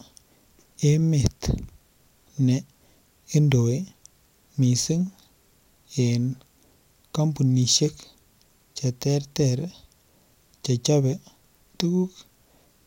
emeet neindoi missing en kampunisiek cheterter chechobe tuguk chechobe tuguk